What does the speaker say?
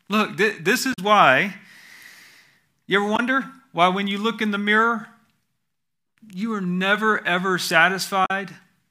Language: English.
Look, th- this is why. You ever wonder why, when you look in the mirror, you are never ever satisfied?